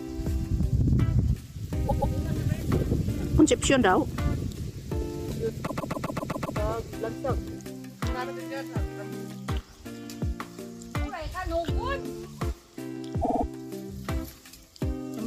Concepcion daw. Yutag, lansag. Alright, kanugod. Sampai